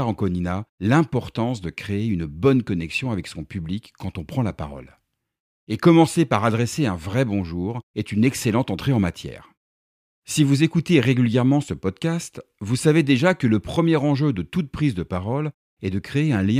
Anconina l'importance de créer une bonne connexion avec son public quand on prend la parole. Et commencer par adresser un vrai bonjour est une excellente entrée en matière. Si vous écoutez régulièrement ce podcast, vous savez déjà que le premier enjeu de toute prise de parole est de créer un lien